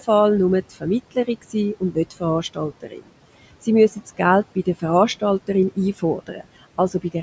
Fall nur die Vermittlerin und nicht die Veranstalterin. Sie müssen das Geld bei der Veranstalterin einfordern, also bei der